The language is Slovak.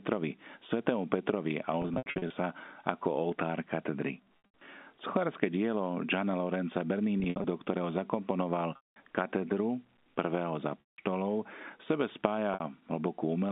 Petrovi, svetému Petrovi a označuje sa ako oltár katedry. Sochárske dielo Gianna Lorenza Berniniho, do ktorého zakomponoval katedru, prvého za poštolov, sebe spája hlbokú